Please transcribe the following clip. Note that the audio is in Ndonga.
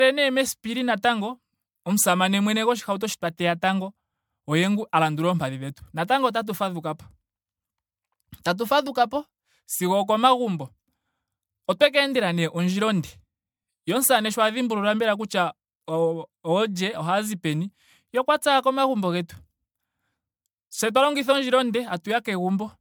nee mesipili natango. omusamane gwene goshihauto shi twa teya tango oye ngu a landula oompadhi dhetu. Natango otatu fadhukapo. Tatu fadhukapo sigo okomagumbo. Otwaka endela nee ondjila onde. Ye sho omusamane mbela sho a dhimbulula kutya o- o oolye. oohazi peni. ye okwa tsu ashike komagumbo getu. Tse twa longitha ondjila onde tatuya kegumbo.